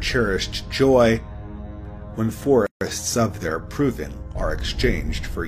cherished joy, when forests of their proving are exchanged for